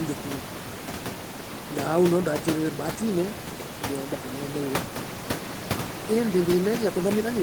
ndiku. Naau nio ndeetirire mbaatine ndiomba kunenegua lindi thiina iiji e kuthomithania,